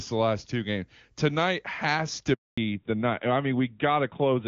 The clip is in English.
this the last two games. Tonight has to be the night. I mean, we got to close